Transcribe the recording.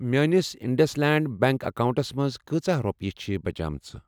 میٲنِس Indus land bank accounts منٛز کۭژاہ رۄپیہِ چھِ بچیمٕژ؟